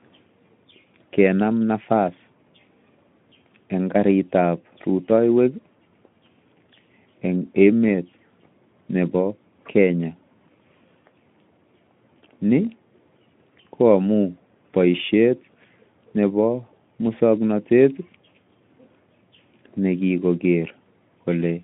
kenam nafas eng' karit ab rutoywek eng' emet nepo Kenya ni ko amun boisiet nepo muswong'natet nekigoker kole